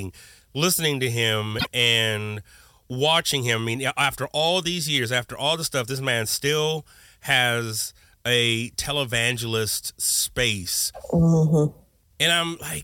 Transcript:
listening to him and watching him. I mean, after all these years, after all the stuff, this man still has a televangelist space. Mm-hmm. And I'm like,